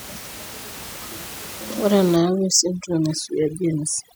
Ore enayau esindirom eSwyer James